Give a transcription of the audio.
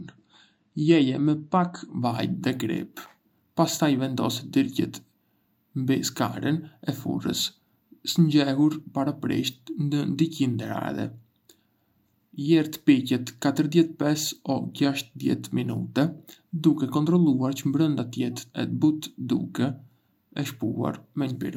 Lyeje me pak vaj dhe kripë, pastaj vendose direkt mbi skarën e furrës së nxehur paraprakisht në di-qind °C. Lëre të piqet për dizet e pes-trezet minuta, duke kontrolluar që brënda të jetë e butë duke e shpuar me një